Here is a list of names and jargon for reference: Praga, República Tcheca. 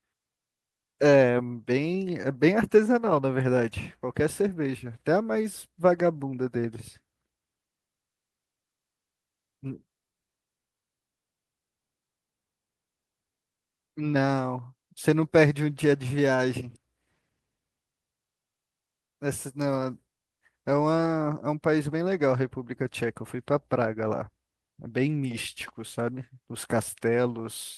É bem, é bem artesanal, na verdade. Qualquer cerveja, até a mais vagabunda deles. N- Não, você não perde um dia de viagem. Essa, não, É, uma, é um país bem legal, a República Tcheca. Eu fui pra Praga lá. É bem místico, sabe? Os castelos,